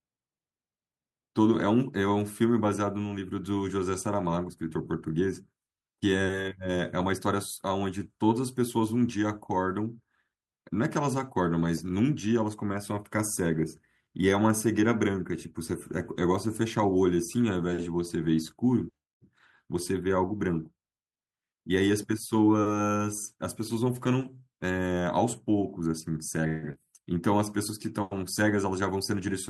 Todo, é um, é um filme baseado num livro do José Saramago, escritor português. que é, é é uma história onde todas as pessoas um dia acordam, não é que elas acordam, mas num dia elas começam a ficar cegas. E é uma cegueira branca, tipo, você, é, é igual você fechar o olho assim, ao invés de você ver escuro, você vê algo branco. E aí as pessoas, as pessoas vão ficando é, aos poucos, assim, cega. Então as pessoas que estão cegas, elas já vão sendo direcionadas